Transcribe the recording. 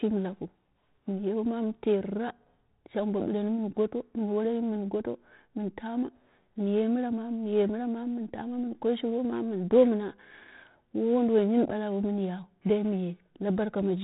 shimi lakɨu mɨu ye womamu terra, shano bo ɓɨreni mɨn goto, mɨn wore yimu mɨ goto, mɨn tama, mɨn ye mɨra mamu, bomye mɨra mamu mɨn tama mɨn koi shurwo mamu mɨn do mɨn, woi wunduwoi nini ɓale woi mɨnyau, dai mɨye, la barka ma ji